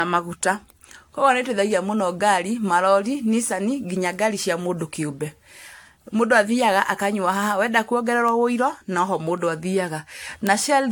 maguta. Koguo nĩ ĩteithagia mũno ngari, ma rori, nicani, nginya ngari cia mũndũ kĩũmbe. Mũndũ athiaga akanyua haha, wenda kwongererwo ũiro no ho mũndũ athiaga. Na Shell